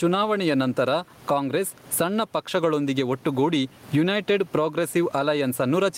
ಚುನಾವಣೆಯ ನಂತರ, ಕಾಂಗ್ರೆಸ್ ಸಣ್ಣ ಪಕ್ಷಗಳೊಂದಿಗೆ ಒಟ್ಟುಗೂಡಿ ಯುನೈಟೆಡ್ ಪ್ರೋಗ್ರೆಸ್ಸಿವ್ ಅಲೈಯನ್ಸ್ಅನ್ನು